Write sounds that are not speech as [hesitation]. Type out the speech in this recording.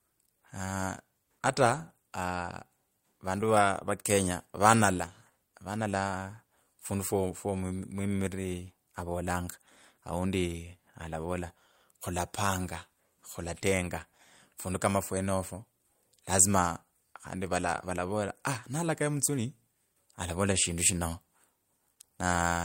[hesitation] ata. aa vandu vava kenya vanala, vanala. fundus fwa fwo e. fwo mwi. mwimiriri avolanga. Aundi alavola khulapanga, fundu kama fwenofo, lazima khandu vala vala vula aach ua nalakaya mutsuli alavula shindu shino. Na